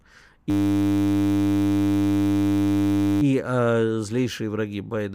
И э, злейшие враги Байдена,